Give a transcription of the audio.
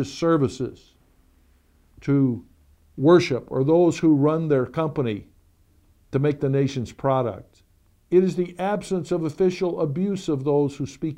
services to worship or those who run their company to make the nation's product. It is the absence of official abuse of those who speak